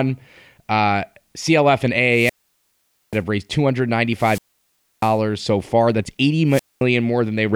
uh, CLF and AAN, have raised $295 so far. That's $80 more than they